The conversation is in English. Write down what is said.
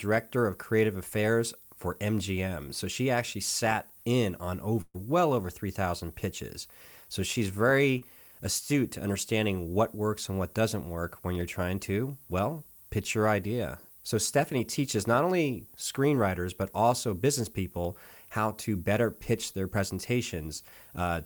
director of creative affairs for MGM, so she actually sat in on over well over 3,000 pitches. So she's very astute to understanding what works and what doesn't work when you're trying to, well, pitch your idea so Stephanie teaches not only screenwriters, but also business people how to better pitch their presentations uh,